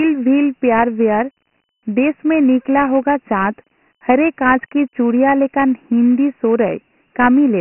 ᱫᱤᱞ ᱵᱷᱤᱞ ᱯᱭᱟᱨ ᱵᱷᱮᱭᱟᱨ, ᱫᱮᱥ ᱢᱮ ᱱᱤᱠᱞᱟ ᱦᱳᱜᱟ ᱪᱟᱸᱫᱽ, ᱦᱚᱨᱮ ᱠᱟᱧᱪ ᱠᱤ ᱪᱩᱲᱤᱭᱟᱱ ᱞᱮᱠᱟᱱ ᱦᱤᱱᱫᱤ ᱥᱳ ᱨᱮᱭ ᱠᱟᱹᱢᱤ